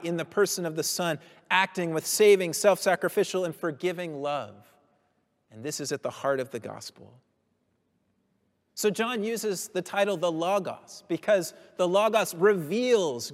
in the person of the Son, acting with saving, self sacrificial, and forgiving love. And this is at the heart of the gospel. So, John uses the title the Logos because the Logos reveals